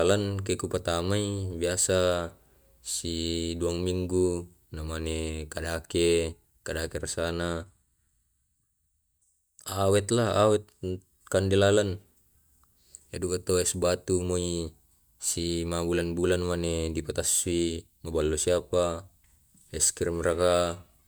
tu dikande ki namadeceng